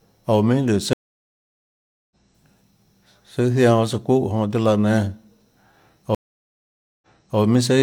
ouã minhà lùã tsùà sùà zianã pahâ tsøã çúhã jonã tiuâ laã nénâ ouã minhà tsùà iâ